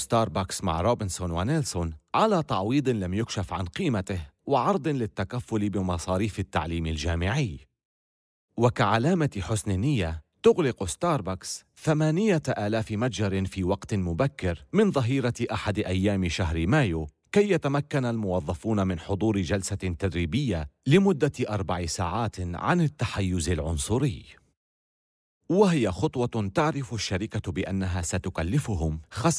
ستاربكس مع روبنسون ونيلسون على تعويض لم يكشف عن قيمته وعرض للتكفل بمصاريف التعليم الجامعي وكعلامة حسن النية تغلق ستاربكس ثمانية آلاف متجر في وقت مبكر من ظهيرة أحد أيام شهر مايو كي يتمكن الموظفون من حضور جلسة تدريبية لمدة أربع ساعات عن التحيز العنصري. وهي خطوة تعرف الشركة بأنها ستكلفهم